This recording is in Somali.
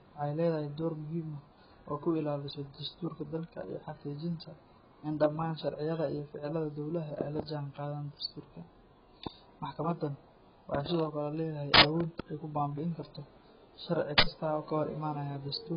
wahay ledahay door muxiim ah oo kuilalisa dasturka dalka iyo hijinta daman sharciyada iyo focilaha dowlada ay lajangadaan dasturka, maskamadan waxay Sidhokale ledahay awoda babiinkarto sharci kasta oo kahor imanayo dasturka